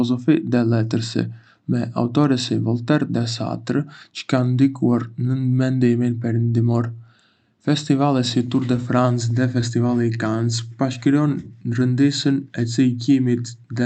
filozofi dhe letërsi, me autorë si Voltaire dhe Sartre çë kanë ndikuar në mendimin perëndimor. Festivale si Tour de France dhe Festivali i Cannes pasqyrojnë rëndësinë e çiklizmit dhe